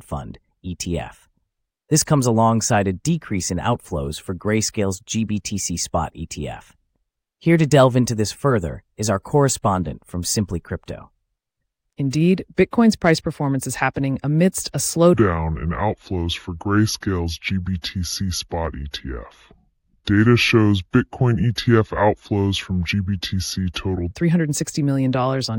Fund, ETF. This comes alongside a decrease in outflows for Grayscale's GBTC Spot ETF. Here to delve into this further is our correspondent from Simply Crypto. Indeed, Bitcoin's price performance is happening amidst a slowdown in outflows for Grayscale's GBTC Spot ETF. Data shows Bitcoin ETF outflows from GBTC totaled $360 million on